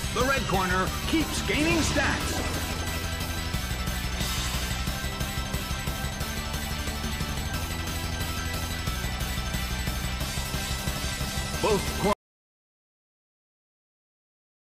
The red corner keeps gaining stats. Both